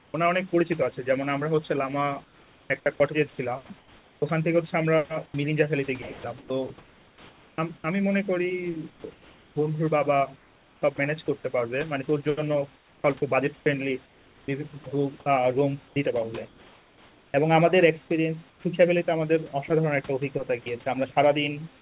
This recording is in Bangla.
ওনার অনেক পরিচিত আছে যেমন আমরা হচ্ছে লামা একটা কটেজে ছিলাম ওখান থেকে হচ্ছে আমরা মিরিঞ্জা ভ্যালিতে গিয়েছিলাম তো আম- আমি মনে করি বন্ধুর বাবা সব ম্যানেজ করতে পারবে মানে তোর জন্য অল্প বাজেট ফ্রেন্ডলি রুম দিতে পারবে এবং আমাদের এক্সপিরিয়েন্স সুখিয়া ভ্যালিতে আমাদের অসাধারণ একটা অভিজ্ঞতা গিয়েছে আমরা সারাদিন